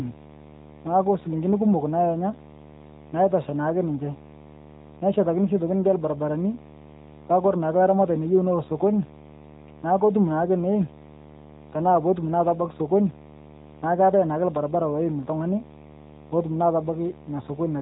naaku silinkini kumook naa enya naitosha naake ninche. Neshetakini sii aitoki ninche lbarabarani, paaku kore naake laramatani looyeu nolo sokoni naa kotum naake neiim tanaa pootum naa atabaki sokoni. Naa keatae naake lbarbara loim ltung'ani pootum naa atabaki nia sokoni